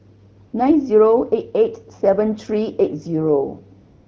nine zero eight eight seven three eight zero